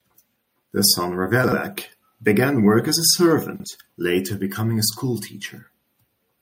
The son Ravaillac began work as a servant, later becoming a school teacher.